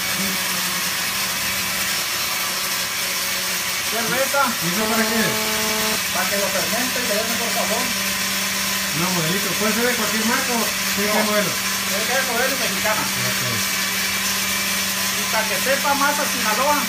¿Qué ¿Cerveza? ¿Y eso para qué para que lo fermente y le dé mejor sabor. No, modelito, ¿puede ser de cualquier marca o tiene que modelo? Tiene que ser modelo mexicana. Y para que sepa más a Sinaloa.